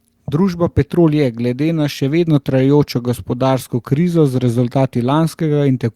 Družba Petrol je, glede na še vedno trajajočo gospodarsko krizo, z rezultati lanskega in